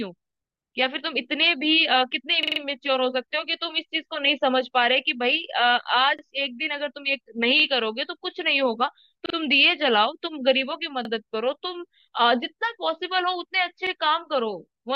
हो या फिर तुम इतने भी अ, कितने इमेच्योर हो सकते हो कि तुम इस चीज को नहीं समझ पा रहे कि भाई अ, आज एक दिन अगर तुम ये नहीं करोगे तो कुछ नहीं होगा तुम दिए जलाओ तुम गरीबों की मदद करो तुम अ, जितना पॉसिबल हो उतने अच्छे काम करो